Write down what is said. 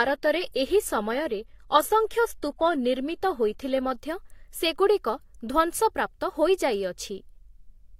ଭାରତରେ ଏହି ସମୟରେ ଅସଂଖ୍ୟ ସ୍ତୂପ ନିର୍ମିତ ହୋଇଥିଲେ ମଧ୍ୟ, ସେଗୁଡ଼ିକ ଧ୍ଵସଂପ୍ରାପ୍ତ ହୋଇଯାଇଅଛି ।